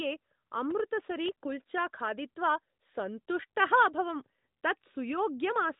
अमृतसरीकुल्चा खादित्वा सन्तुष्टः अभवम् तत् सुयोग्यम् आसीत्।